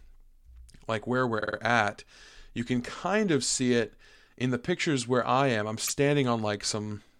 like where we're at you can kind of see it in the pictures where I am. I'm standing on like some